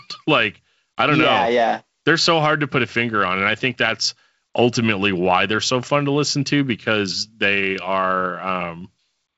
like I don't yeah, know. Yeah, yeah they're so hard to put a finger on, and I think that's ultimately why they're so fun to listen to because they are um,